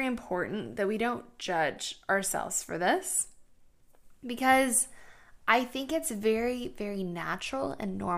important that we don't judge ourselves for this because I think it's very, very natural and normal